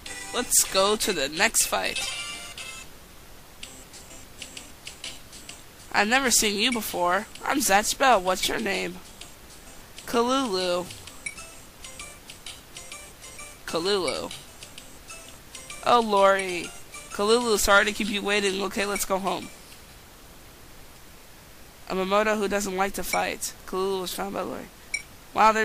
Let's go to the next fight. I've never seen you before. I'm Zatch Bell. What's your name? Kalulu. Kalulu. Oh, Lori. Kalulu, sorry to keep you waiting. Okay, let's go home. A Mamodo who doesn't like to fight. Kalulu was found by Lori. Wow, they're